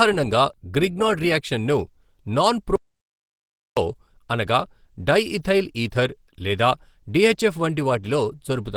సాధారణంగా Grignard reaction ను non లో అనగా డైఇథైల్ ఈథర్ లేదా టిఎచ్ఎఫ్ వంటి వాటిలో జరుపుతాము.